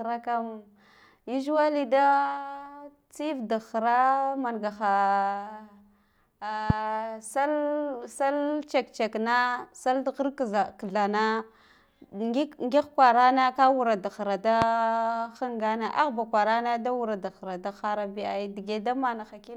khirakam usually da tsiif dik khira manga haa a sall, sall tsek ta ekna sall dighir kiza, kithana gik gin kwarana ka wara dik khira da hangane ahba kwarane da wur a dik khira da hara bigi bi ai dige da manaha